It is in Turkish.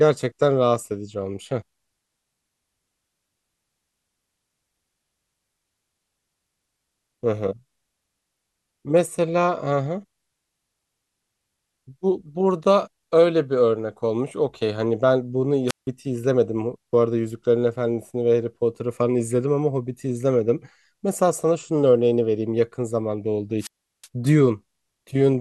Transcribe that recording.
gerçekten rahatsız edici olmuş. Hı hı. hı. Mesela aha, bu burada öyle bir örnek olmuş. Okey hani ben bunu Hobbit'i izlemedim. Bu arada Yüzüklerin Efendisi'ni ve Harry Potter'ı falan izledim ama Hobbit'i izlemedim. Mesela sana şunun örneğini vereyim yakın zamanda olduğu Dune. Dune